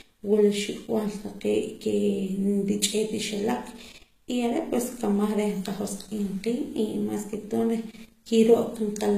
wula xii'b'al ke rich'eet rixelek y are' pues nkamaj reh nqajosq'iim qiib' y mas ke todo reh kiro'ka nqilam